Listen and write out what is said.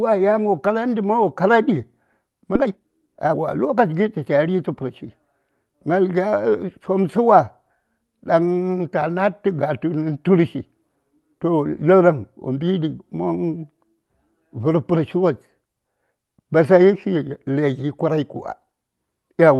wa yan wo karanɗi ma wa kara ɗi man ŋai aeywa lokachi gi tə taya ri tə pərshi ŋal gya somsə wa dan ta na:d tə ga tu nə turshi wo mbi ɗi man vər pərshiwos basayi fi lai gi kwarai kuwa